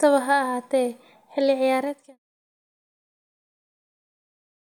kastaba ha ahaatee, xilli ciyaareedkan arrimuhu way ka